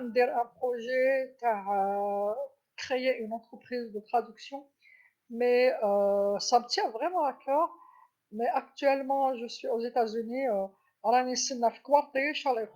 ندير مشروع تع نفتح مؤسسة تع ترجمه، بصح توشيني صح في قلبي بصح دروك راني في مريكان، راني نستنى في كواعطي إن شاء الله